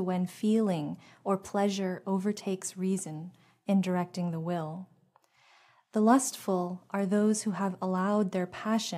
when feeling or pleasure overtakes reason in directing the will. The lustful are those who have allowed their passion